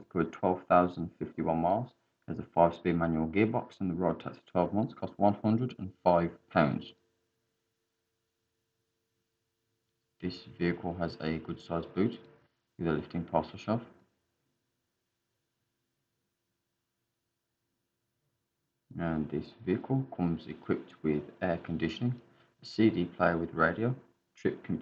has covered 12,051 miles. It has a 5 speed manual gearbox and the road tax for 12 months cost £105. This vehicle has a good sized boot with a lifting parcel shelf. Um, this vehicle comes equipped with air conditioning, a CD player with radio, trip